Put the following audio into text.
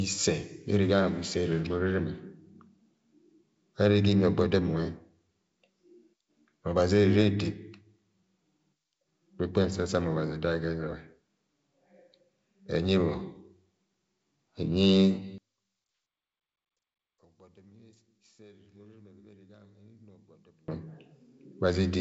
isẹ bẹ ere gang nwẹ wa ise ẹrɨm rɨm rɨme wa yẹ ere ga ikie ogbodɨm nwẹ obazi ere. ere edet. ẹkpẹkpẹm sẹ sam ọbazi eda yẹ ga ẹziba ọbazi edeb